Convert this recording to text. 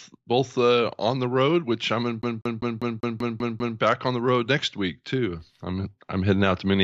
both uh, on the road, which I'm back on the road next week too. I'm I'm heading out to